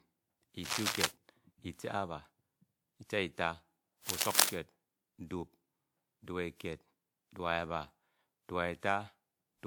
unikied, eiaba, itiaita, uswakied, dup, dupekied, dupeba, dupeta,